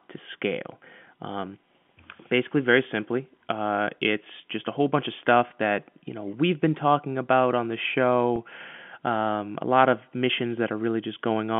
to Scale." Um, basically very simply uh, it's just a whole bunch of stuff that you know we've been talking about on the show um, a lot of missions that are really just going